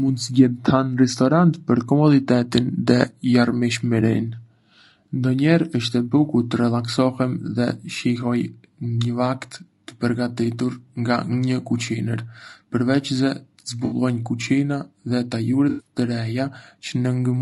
Mund të zgjedh të ha në restorant për komoditetin dhe larmishmërinë. Ndonjëherë është bukur të relaksohem dhe të shijoj një vakt të përgatitur nga një kuzhinier, përveçse të zbuloj kuzhina dhe tajuret të reja çë ngë